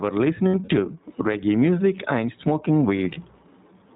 were listening to reggae music and smoking weed.